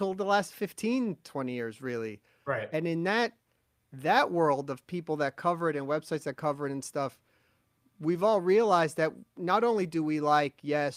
the last 15, 20 years, really. Right. And in that that world of people that cover it and websites that cover it and stuff, we've all realized that not only do we like yes